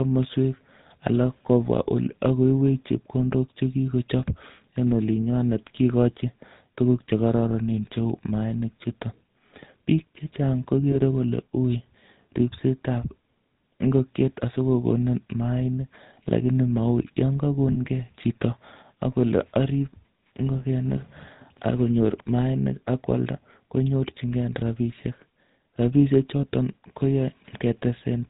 komaswek alak kopwa akoipwech chepkondok che kokochap en olinywanet, kikachin tuguk che kararanen che maanichuton. Piik che chang' kokere kole ui ripset ap ngokiet asi kokonin maainik lakiji ma ui. Yan kakongei chito ak kole aripe ngokenik ak konyor maainik ak koalda konyorchingei rapishek. Rapisheton koyarn ketesetai